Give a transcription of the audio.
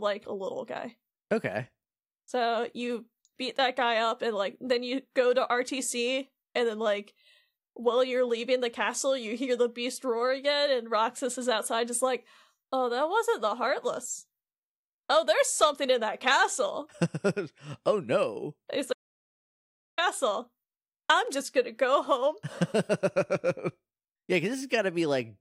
like a little guy. Okay. So you beat that guy up and like then you go to RTC and then like while you're leaving the castle you hear the beast roar again and Roxas is outside just like, "Oh, that wasn't the Heartless." Oh, there's something in that castle. oh no. It's castle." I'm just going to go home. yeah, cuz this has got to be like